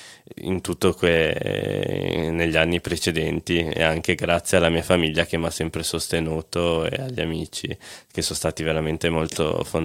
in tutto que- eh, negli anni precedenti e anche grazie alla mia famiglia che mi ha sempre sostenuto e agli amici che sono stati veramente molto